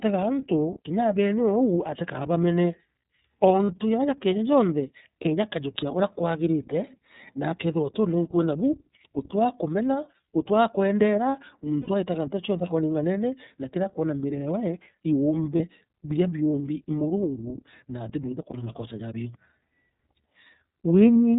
utega antu. kinya abeeneau akabamena ontujaraja keeja jonthe. aijaa kajukia urea kuagirite na akaithirwa utiuthu kuaina buoutiwea kumena. utiwea kuendera. muntu ujua itegataacio ntheaka onacianene. nakira akuona mbereyawe niuumbe birabi umbiii Murungu na atibuirite kuona makosa jabio. Winiyiaii